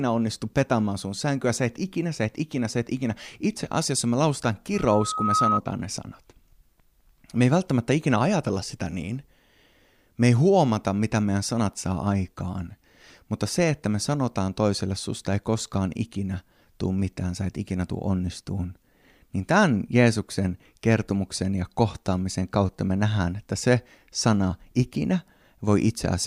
onnistu petamaan sun sänkyä. Sä et ikinä, sä et ikinä, sä et ikinä. Itse asiassa me laustaan kirous, kun me sanotaan ne sanat. Me ei välttämättä ikinä ajatella sitä niin. Me ei huomata, mitä meidän sanat saa aikaan. Mutta se, että me sanotaan toiselle, susta ei koskaan ikinä tuu mitään, sä et ikinä tuu onnistuun, niin tämän Jeesuksen kertomuksen ja kohtaamisen kautta me nähdään, että se sana ikinä voi itse